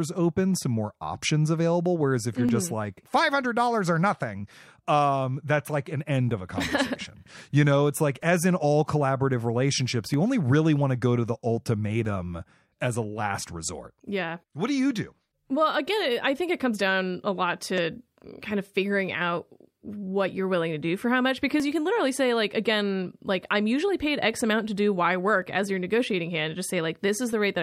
open, some more options available. Whereas if you're mm-hmm. just like $500 or nothing, um, that's like an end of a conversation. you know, it's like as in all collaborative relationships, you only really want to go to the ultimatum as a last resort. Yeah. What do you do? Well, again, I think it comes down a lot to kind of figuring out what you're willing to do for how much because you can literally say like again like i'm usually paid x amount to do y work as your negotiating hand just say like this is the rate that